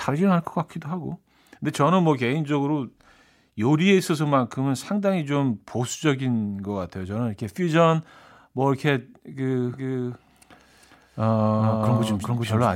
다르지는 않을 것 같기도 하고. 근데 저는 뭐 개인적으로 요리에 있어서만큼은 상당히 좀 보수적인 것 같아요. 저는 이렇게 퓨전 뭐 이렇게 그 어, 그런 거 좀 별로 안